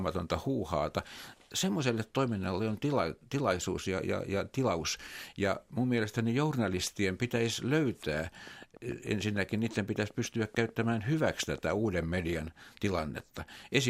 huuhaata, semmoiselle toiminnalle on tila, tilaisuus ja, ja, ja tilaus. Ja mun mielestäni journalistien pitäisi löytää, ensinnäkin niiden pitäisi pystyä käyttämään hyväksi tätä uuden median tilannetta.